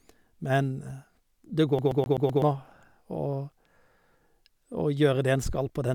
Men det går nå å å gjøre det en skal, på